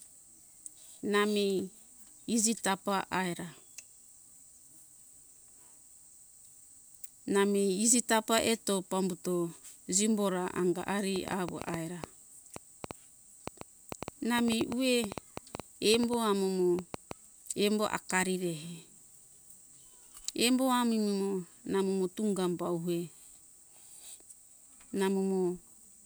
na mei iji tapa aira na mei iji tapa eto pambuto jimbora anga ari awo aira nami uwe embo amo mo embo akarirehe embo ami mi mo na mu mo tunga bauhe na mu mo